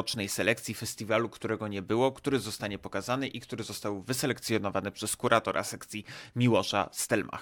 selekcji festiwalu, którego nie było, który zostanie pokazany i który został wyselekcjonowany przez kuratora sekcji Miłosza Stelmacha.